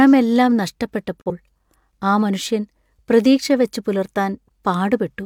പണമെല്ലാം നഷ്‌ടപ്പെട്ടപ്പോൾ ആ മനുഷ്യൻ പ്രതീക്ഷ വച്ചുപുലർത്താൻ പാടുപെട്ടു .